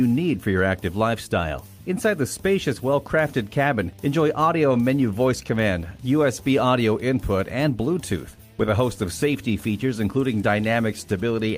need for your active lifestyle. Inside the spacious, well-crafted cabin, enjoy audio menu voice command, USB audio input, and Bluetooth. With a host of safety features, including dynamic stability